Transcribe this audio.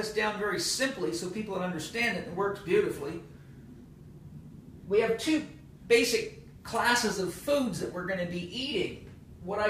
this down very simply so people can understand it. It works beautifully. We have two basic classes of foods that we're going to be eating. What I